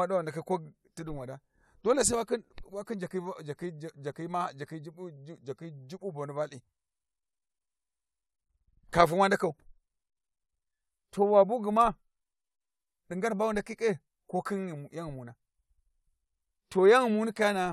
waɗiva wu khin ko Tudun wada dole sai wa khin, wa khin jakhi va jakkhi ja jakki mah jakkhi juɓɓ jakkhi juɓɓun boni valthi kafin wa ndakau, to wa bu gmaɗi ngar bawu ndakhi ƙe ko khin 'yan ghumuna? To yan ghumuni kayana'a.